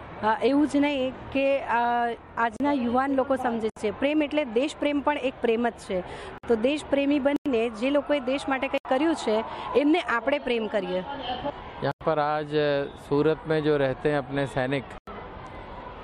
એવું જ નહીં કે આજના યુવાન લોકો સમજે છે પ્રેમ એટલે દેશ પ્રેમ પણ એક પ્રેમ જ છે તો દેશ પ્રેમી બનીને જે લોકોએ દેશ માટે કંઈક કર્યું છે એમને આપણે પ્રેમ કરીએ यहाँ पर आज सूरत में जो रहते हैं अपने सैनिक